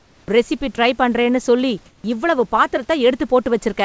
recipe try பண்றேன்னு சொல்லி இவ்வளவு பாத்திரத்த எடுத்து போட்டு வச்சிருக்க